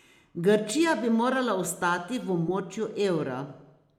Grčija bi morala ostati v območju evra.